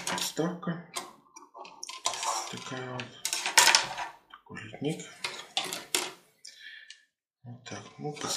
подставка. Такая вот. Такой ледник. Вот так. Ну,